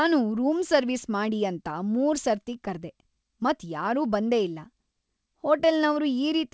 ನಾನು room service ಮಾಡಿ ಅಂತ ಮೂರು ಸರ್ತಿ ಕರ್ದೆ ಮತ್ ಯಾರೂ ಬಂದೆ ಇಲ್ಲ ! ಹೋಟೆಲ್ನವರು ಈ ರೀತಿ